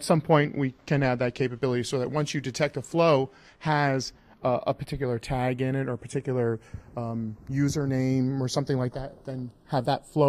some point we can add that capability so that once you detect a flow has uh, a particular tag in it or a particular um, username or something like that, then have that flow